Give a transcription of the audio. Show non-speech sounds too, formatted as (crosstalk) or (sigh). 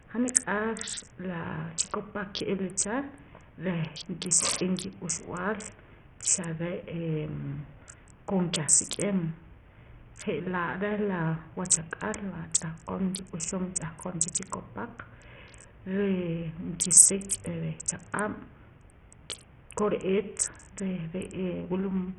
han niq'ar la chikopaq ki'ilacha reh (noise) nkisik'im kik'uxb'aal xaa re'ee koon kah sik'im je'laa reh la wach ak'al va ch'ahqom nkik'uxum ch'ahqon cha chikopaq reh nkisik' reh chaq'ab' kore'eet reh re'ee wula